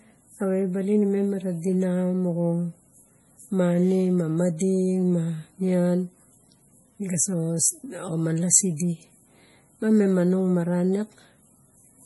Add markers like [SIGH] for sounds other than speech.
kavei balin imem ma ra dinao moxo mani ma mading ma nian. Ma ga [HESITATION] omalas idi ma me monong maran iak.